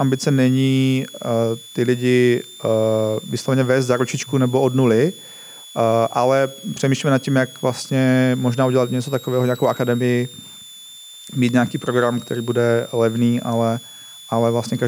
ambice není uh, ty lidi uh, vysloveně vést za ročičku nebo od nuly, uh, ale přemýšlíme nad tím, jak vlastně možná udělat něco takového, nějakou akademii, mít nějaký program, který bude levný, ale ale vlastně